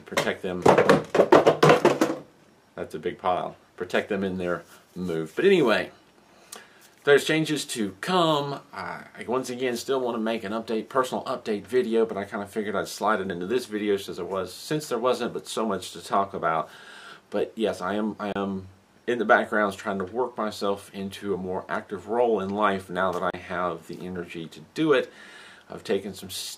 protect them. That's a big pile. Protect them in their move. But anyway, there's changes to come. I, once again still want to make an update, personal update video, but I kind of figured I'd slide it into this video since there was since there wasn't but so much to talk about. But yes, I am I am in the background trying to work myself into a more active role in life now that I have the energy to do it. I've taken some